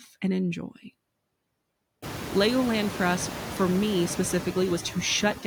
and enjoy. Legoland for us, for me specifically, was to shut